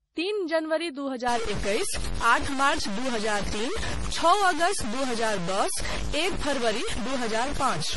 तीन जनवरी दू हजार एकैस, आठ मार्च दू हजार तीन, छओ अगस्त दू हजार दश, एक फरवरी दू हजार पाँच।